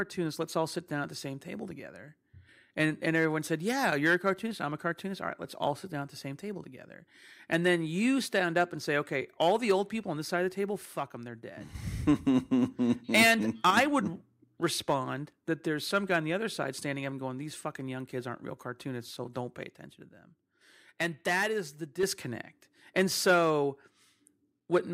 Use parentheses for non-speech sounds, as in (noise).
cartoonists. Let's all sit down at the same table together." And and everyone said, "Yeah, you're a cartoonist. I'm a cartoonist. All right, let's all sit down at the same table together." And then you stand up and say, "Okay, all the old people on this side of the table, fuck them, they're dead." (laughs) and I would respond that there's some guy on the other side standing up and going, "These fucking young kids aren't real cartoonists, so don't pay attention to them." And that is the disconnect. And so what